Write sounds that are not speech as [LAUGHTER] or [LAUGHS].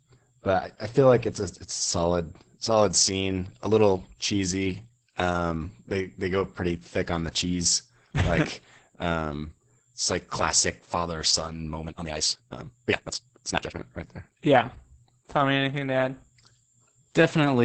but I, feel like it's a it's a solid solid scene. A little cheesy. Um, they they go pretty thick on the cheese, like. [LAUGHS] um, it's like classic father son moment on the ice. Um, but yeah, that's snap judgment right there. Yeah. Tommy, anything to add? Definitely